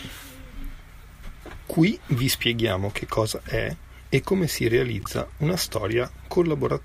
Qui vi spieghiamo che cosa è e come si realizza una storia collaborativa.